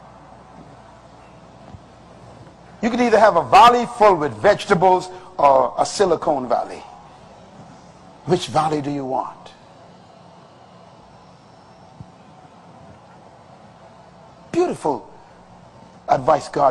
You could either have a valley full with vegetables or a Silicon Valley. Which valley do you want? beautiful advice God